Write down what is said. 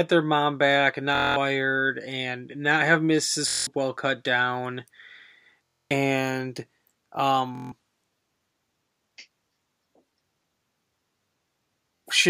their mom back and not fired, and not have Mrs. Hopewell cut down, and um, shit,